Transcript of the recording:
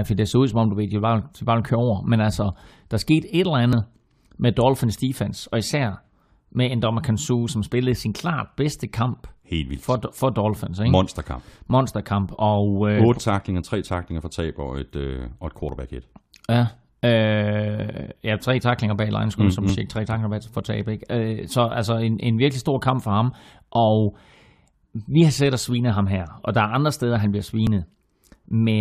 for det så ud som om, du ved, de bare, de bare køre over. Men altså, der skete et eller andet med Dolphins defense, og især med en dommer Kansu, som spillede sin klart bedste kamp Helt vildt. For, for Dolphins. Ikke? Monsterkamp. Monsterkamp. Og, øh, 8 taklinger, 3 taklinger for tab og et, øh, og et quarterback hit. Ja, Øh, ja, tre taklinger bag linjen, mm-hmm. som Sheik, tre taklinger bag for tab. Ikke? Øh, så altså en, en virkelig stor kamp for ham, og vi har set at svine ham her, og der er andre steder, han bliver svinet. Men